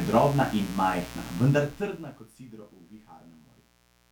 drobna in majhna, vendar trdna kot sidro v viharnem morju.